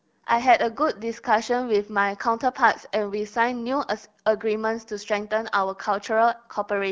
I had a good discussion with my counterparts and we signed new agreements to strengthen our cultural cooperation